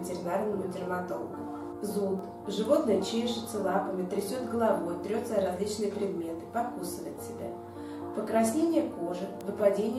ветеринарному дерматологу? Зуд. Животное чешется лапами, трясет головой, трется о различные предметы, покусывает себя. Покраснение кожи, выпадение